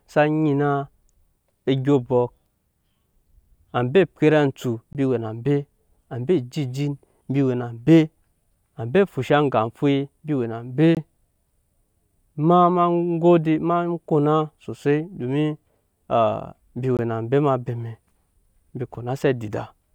sa nyina egya obɔk, ambe pyet ancu embi e na mbe ambe ejin ejin embi we na mbe ambe efusha aŋga foi embi we na mbe ema ma gode ma kona sosai domin embi we na mbe eme abeme, embi konse adida.